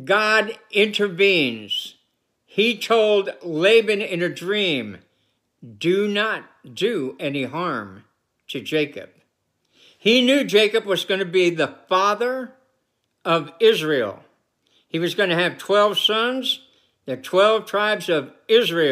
God intervenes. He told Laban in a dream, Do not do any harm to Jacob. He knew Jacob was going to be the father of Israel. He was going to have 12 sons, the 12 tribes of Israel.